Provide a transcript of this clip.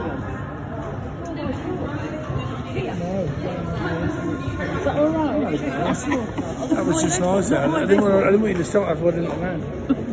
No. That was just nice. I didn't, want to, I didn't want you to start after I No,